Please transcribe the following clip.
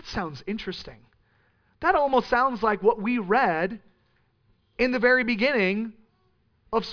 sounds interesting. That almost sounds like what we read in the very beginning of